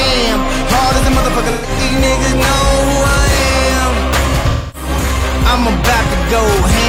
ham. Hard as a motherfucker, these niggas know who I am. I'm about to go ham.